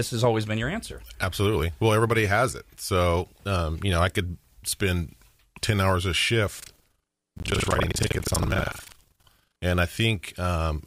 this has always been your answer absolutely well everybody has it so um, you know i could spend 10 hours a shift just writing tickets on meth and i think um,